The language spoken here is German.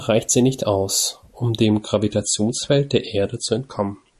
reicht sie nicht aus, um dem Gravitationsfeld der Erde zu entkommen.